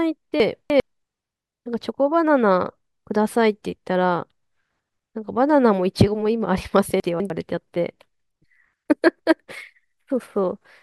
ん行って、なんかチョコバナナくださいって言ったら、なんかバナナもイチゴも今ありませんって言われちゃって、そうそう。